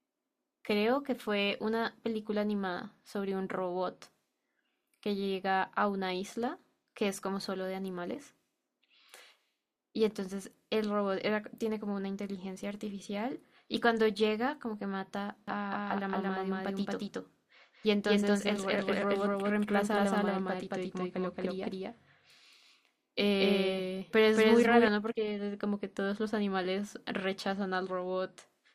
creo que fue una película animada sobre un robot. que llega a una isla que es como solo de animales. Y entonces el robot era- tiene como una inteligencia artificial y cuando llega como que mata a, a la mamá de un patito. Y entonces el, re- el robot reemplaza a la mamá del patito y como que lo cría. Eh, pero es muy raro, ¿no? Porque como que todos los animales rechazan al robot.